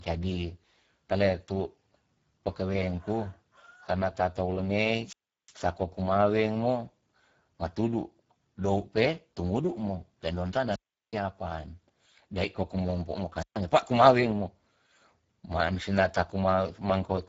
jadi tleh tu pakewengku karna tato lengei sako kumaweng mo matudu dou pe tumudu mo pe'ndon tanan persiapan dae ko kumompo mokana pa kumaweng mo manse nata kuma mangku